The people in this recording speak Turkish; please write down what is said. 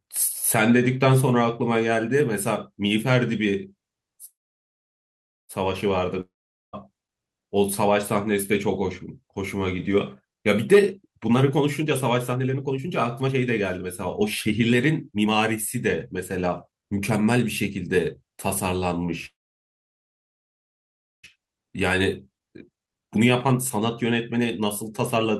sen dedikten sonra aklıma geldi. Mesela Miğfer bir savaşı vardı O savaş sahnesi de çok hoşum, hoşuma gidiyor. Ya bir de bunları konuşunca, savaş sahnelerini konuşunca aklıma şey de geldi mesela. O şehirlerin mimarisi de mesela mükemmel bir şekilde tasarlanmış. Yani bunu yapan sanat yönetmeni nasıl tasarladı?